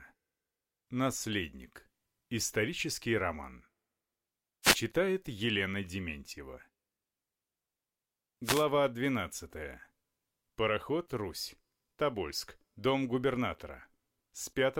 Наследник. Исторический роман. Читает Елена Дементьева. Глава 12. Пароход Русь. Тобольск. Дом губернатора. С 5